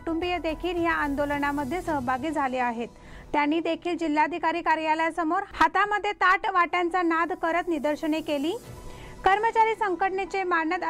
कुटुंबीय देखील या आंदोलनामध्ये सहभागी झाले आहेत त्यांनी देखील जिल्हाधिकारी कार्यालयासमोर हातामध्ये ताट वाट्यांचा नाद करत निदर्शने केली कर्मचारी संघटनेचे मानद